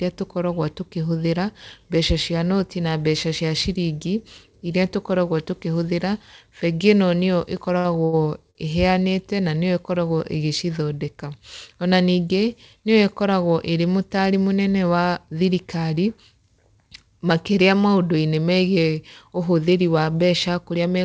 irĩa tũkoragwo tũkĩhũthĩra, mbeca cia noti na mbeca cia ciringi, irĩa tũkoragwo tũkĩhũthĩra, bengi ĩno nĩyo ĩkoragwo ĩheanĩte, na nĩyo ĩkoragwo ĩgĩcithondeka. Ona ningĩ, nĩyo ĩkoragwo ĩrĩ mũtaari mũnene wa thirikari, makĩria maũndũ-inĩ megiĩ ũhũthĩri wa mbeca, kũrĩa